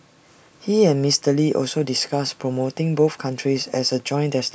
he and Mister lee also discussed promoting both countries as A joint